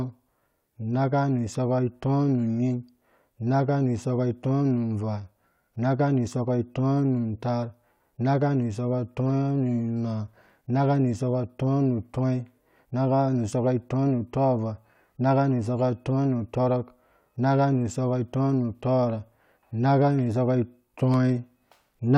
itɔɔ nu nying unakka nu isɔkka itɔɔ nu nvea, unakka nu isɔkka tɔɔ nu nna, unakka nu isɔkka itɔɔ nu ntɔi unakka nu isɔkka itɔɔ nu utɔɔvaa unakka nu isɔkka itɔɔ nu utɔrɔk unakka nu isɔkka itɔɔ nu utɔɔrha, unakka